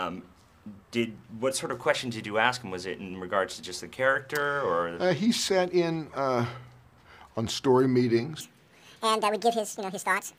Um, did what sort of question did you ask him? Was it in regards to just the character, or uh, he sat in uh, on story meetings, and uh, would give his you know his thoughts,